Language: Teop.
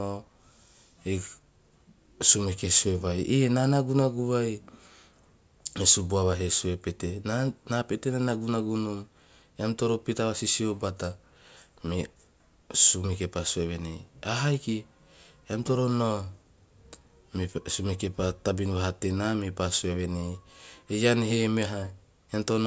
nao. E sumeke he sue vai "eh na nagunagu vai" e subuava he sue pete "na pete na nagunagu nom, eam toro pita vasisio bata. Me sumeke pa sue venei, "ahaiki eam toro nao." E sumeke pa tabin vaha tena me paa sue venei "ean he meha, ean to